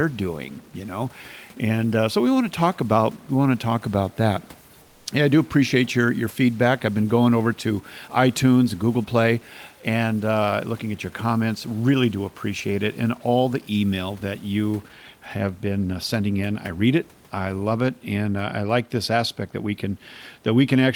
doing you know and uh, so we want to talk about we want to talk about that yeah, I do appreciate your your feedback. I've been going over to iTunes, Google Play, and uh, looking at your comments. Really do appreciate it, and all the email that you have been uh, sending in. I read it I love it, and uh, I like this aspect that we can that we can actually